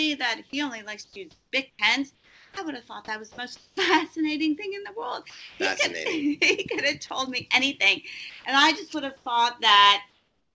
me that he only likes to use big pens, I would have thought that was the most fascinating thing in the world. Fascinating. He could, he could have told me anything. And I just would have thought that